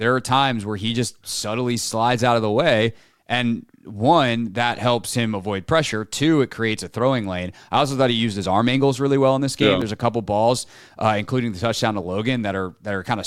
there are times where he just subtly slides out of the way and one, that helps him avoid pressure. Two, it creates a throwing lane. I also thought he used his arm angles really well in this game. Yeah. There's a couple balls, uh, including the touchdown to Logan, that are that are kind of